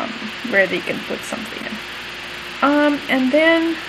um, where they can put something in. Um, and then